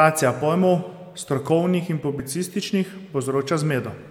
Inflacija pojmov, strokovnih in publicističnih, povzroča zmedo.